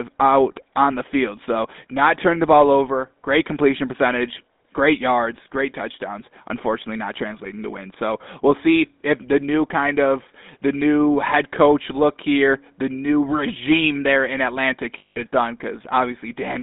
out on the field. So not turning the ball over, great completion percentage, great yards, great touchdowns. Unfortunately, not translating to wins. So we'll see if the new kind of the new head coach look here, the new regime there in Atlanta can it done. Because obviously Dan